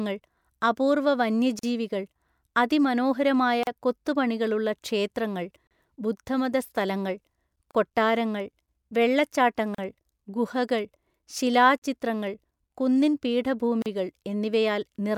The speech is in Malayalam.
അപൂർവ വന്യജീവികൾ, അതിമനോഹരമായ കൊത്തുപണികളുള്ള ക്ഷേത്രങ്ങൾ, ബുദ്ധമത സ്ഥലങ്ങൾ, കൊട്ടാരങ്ങൾ, വെള്ളച്ചാട്ടങ്ങൾ, ഗുഹകൾ, ശിലാചിത്രങ്ങൾ, കുന്നിൻ പീഠഭൂമികൾ എന്നിവയാൽ